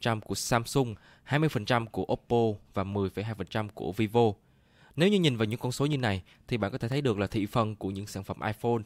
của Samsung, 20% của Oppo và 10,2% của Vivo. Nếu như nhìn vào những con số như này thì bạn có thể thấy được là thị phần của những sản phẩm iPhone